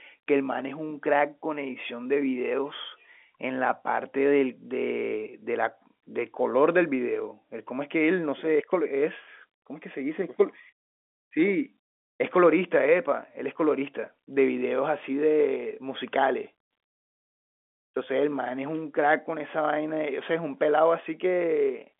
que el man es un crack con edición de videos en la parte del, de, de la, del color del video. El, ¿cómo es que él? No sé, es, col- es, ¿cómo es que se dice? Es col- sí, es colorista, epa, él es colorista de videos así de musicales. Entonces el man es un crack con esa vaina, y, o sea, es un pelado así que,